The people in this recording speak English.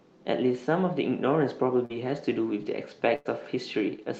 at least some of the ignorance probably has to do with the aspects of history A